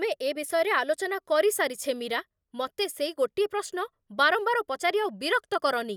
ଏ ବିଷୟରେ ଆଲୋଚନା କରିସାରିଛେ, ମୀରା! ମତେ ସେଇ ଗୋଟିଏ ପ୍ରଶ୍ନ ବାରମ୍ବାର ପଚାରି ଆଉ ବିରକ୍ତ କରନି।